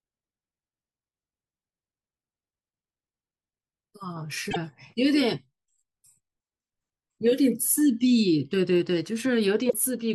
啊是有点有点自闭，对对对，就是有点自闭